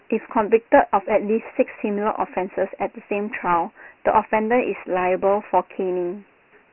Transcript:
if convicted of at least six similar offences at the same trial the offender is liable for caning